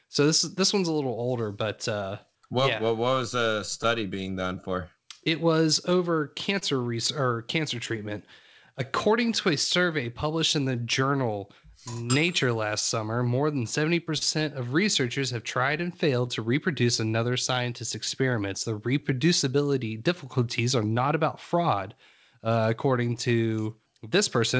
So this this one's a little older, but uh, what, yeah. what, what was the study being done for? It was over cancer research or cancer treatment. According to a survey published in the journal Nature last summer, more than 70% of researchers have tried and failed to reproduce another scientist's experiments. The reproducibility difficulties are not about fraud, uh, according to this person,